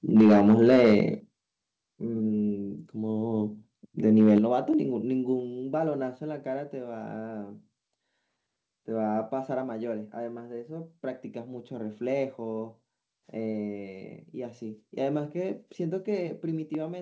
digámosle, mm, como de nivel novato, ningún, ningún balonazo en la cara te va, te va a pasar a mayores. Además de eso, practicas muchos reflejos eh, y así. Y además que siento que primitivamente